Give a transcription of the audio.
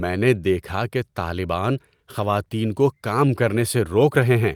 میں نے دیکھا کہ طالبان خواتین کو کام کرنے سے روک رہے ہیں